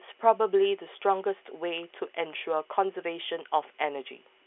it's probably the strongest way to ensure conservation of energy